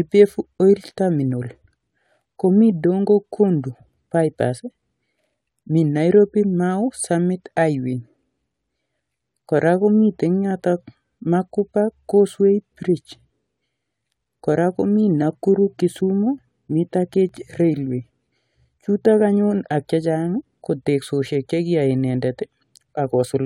'kipevu oil terminal' 'Nairobi -mau summit highway'Nakuru-kisumu mete gauge